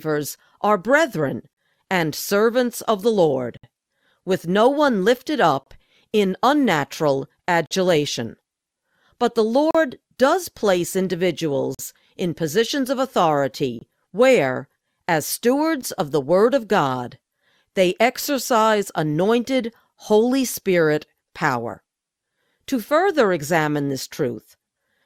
are brethren and servants of the Lord, with no one lifted up in unnatural adulation. But the Lord does place individuals in positions of authority where, as stewards of the Word of God, they exercise anointed Holy Spirit power. To further examine this truth,